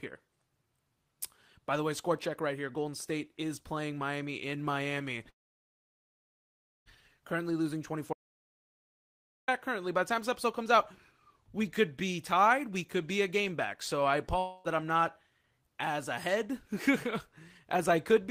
here. By the way, score check right here. Golden State is playing Miami in Miami, currently losing 24 back currently. By the time this episode comes out, we could be tied, we could be a game back. So I apologize that I'm not as ahead as I could